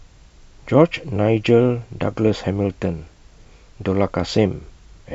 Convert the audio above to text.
George Nigel Douglas Hamilton Dollah Kassim